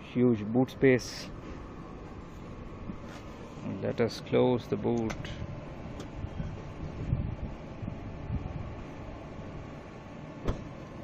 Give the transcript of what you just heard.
huge boot space let us close the boot